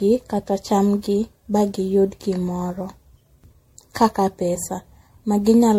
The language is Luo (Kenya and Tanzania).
kata chamgi bagiyud gimoro kaka pesa maginyalo